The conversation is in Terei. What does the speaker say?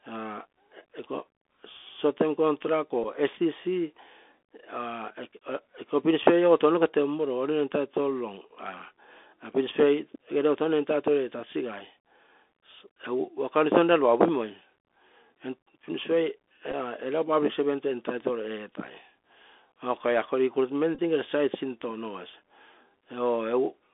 iko short term contruct or scc iko finish pay ogo tounoke teummorogo finish pay gerego touno entitte etasisai egu waka onitoinnai iopa upimoi. finish pay eragu public servant entitte eetai. ok ako recruitment nkere side sinto onogogi, esu